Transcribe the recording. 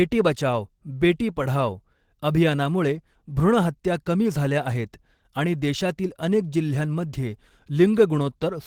बेटी बचाओ, बेटी पढ़ाओ अभियानामुळे भ्रूण हत्या कमी झाल्या आहेत आणि देशातील अनेक जिल्ह्यांमध्ये लिंग गुणोत्तर